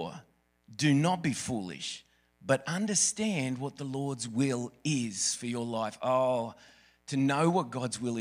do not be foolish, but understand what the Lord's will is for your life. Oh, to know what God's will